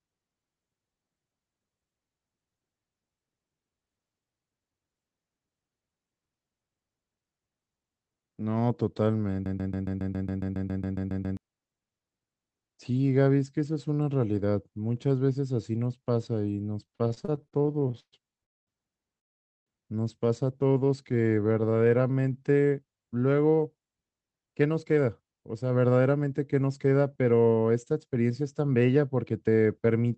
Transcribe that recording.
No, totalmente. Sí, Gaby, es que esa es una realidad. Muchas veces así nos pasa y nos pasa a todos. Nos pasa a todos que verdaderamente luego ¿qué nos queda? O sea, verdaderamente, ¿qué nos queda? Pero esta experiencia es tan bella porque te permite